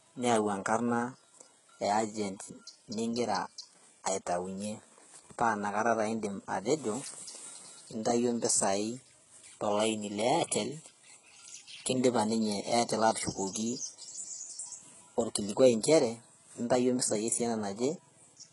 neyau enkarna e agent ningira aitaunyie paa inakata taa indim atejo intayio impisai tolaini le airtel kindipa ninye airtel atushukoki orkilikuai inchere intayuo impisai esiana naje